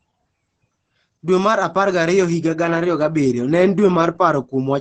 Dwe mar apar gariyo higa 2007 ne en dwe mar paro kuom wach